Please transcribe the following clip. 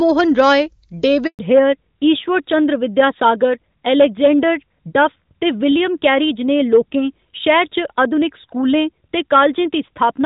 Mohan Roy, David Hare, Ishwar Chandra Vidyasagar, Alexander Duff ते William Carey जनेह् लोकें शैह्‌र च अधुनिक स्कूलें ते कालेजें दी स्थापना